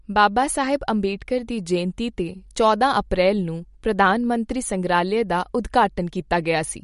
ਬਾਬਾ ਸਾਹਿਬ ਅੰਬੇਡਕਰ ਦੀ ਜਯੰਤੀ ਤੇ ਚੌਂਦਾ ਅਪ੍ਰੈਲ ਨੂੰ ਪ੍ਰਧਾਨ ਮੰਤਰੀ ਸੰਗ੍ਰਹਾਲਯ ਦਾ ਉਦਘਾਟਨ ਕੀਤਾ ਗਿਆ ਸੀ ।